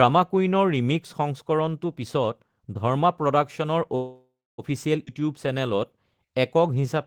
drama কুইনৰ remix সংস্কৰণটো পিছত ধৰ্মা প্ৰডাকশ্যনৰ অফিচিয়েল ইউটিউব চেনেলত একক হিচাপে